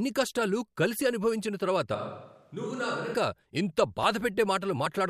అన్ని కష్టాలు కలిసి అనుభవించిన తర్వాత నువ్వు నా వెనుక ఇంత బాధ పెట్టే మాటలు